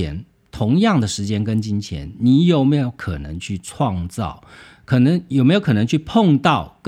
钱，同样的时间跟金钱，你有没有可能去创造？可能有没有可能去碰到